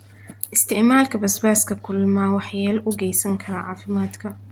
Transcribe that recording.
Isticmaalka basbaaska kulul ma waxyeello u geysan karaa caafimaadka?